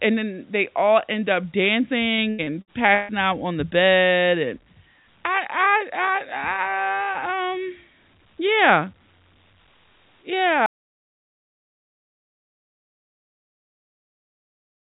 and then they all end up dancing and passing out on the bed and I I I, I um yeah. Yeah.